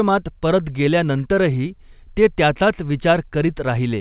आश्रमात परत गेल्यानंतरही ते त्याचाच विचार करीत राहिले.